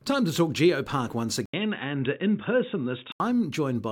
Time to talk GeoPark once again, and in person this time, joined by